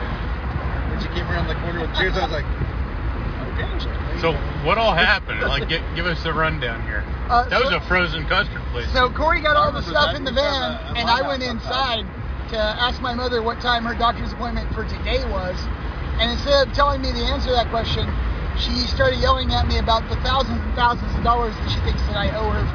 When she came around the corner with cheers, I was like, okay. So what all happened? Like, give us the rundown here. Uh, that was a frozen custard, please. So Corey got all the stuff in the van, uh, and I went inside to ask my mother what time her doctor's appointment for today was. And instead of telling me the answer to that question, she started yelling at me about the thousands and thousands of dollars that she thinks that I owe her